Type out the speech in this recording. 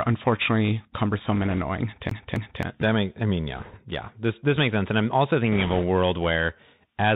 unfortunately cumbersome and annoying to implement. That make, I mean, yeah, yeah. This this makes sense. And I'm also thinking of a world where, as